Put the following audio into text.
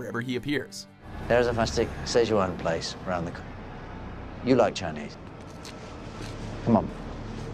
wherever he appears. There's a fantastic Sichuan place around the corner. You like Chinese. Come on.